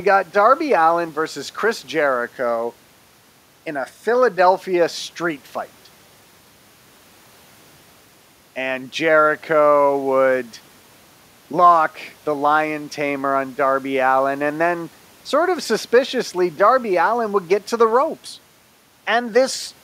got Darby Allin versus Chris Jericho in a Philadelphia street fight. And Jericho would lock the lion tamer on Darby Allin, and then sort of suspiciously, Darby Allin would get to the ropes. And this